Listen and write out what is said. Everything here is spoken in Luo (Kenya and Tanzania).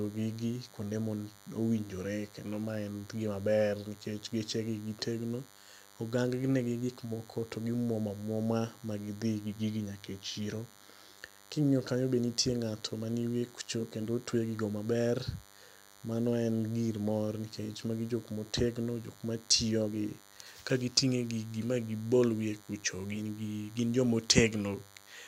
gigi kuonde ma owinjore kendo mae en gima ber nikech gechegi gitegno ogang negi gik moko to gimuomo amuoma magidhi gi gigi nyaka e chiro king'iyo kanyo be nitie ng'ato mantie ewiye kucho kendo otueyo gigo maber, mano en gir mor nikech magi jok motegno jok matiyogi kating' gigi ma gibol wiye kucho gin joma otegno